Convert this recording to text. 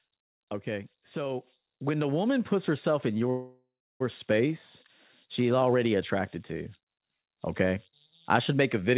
Okay, so when the woman puts herself in your space, she's already attracted to you. Okay. I should make a video